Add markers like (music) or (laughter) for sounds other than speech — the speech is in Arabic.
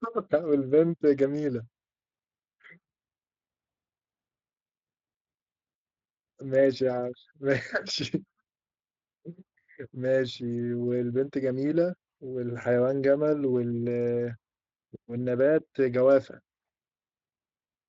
(laughs) والبنت جميلة ماشي يا عم (laughs) ماشي ماشي والبنت جميلة والحيوان جمل وال... والنبات جوافة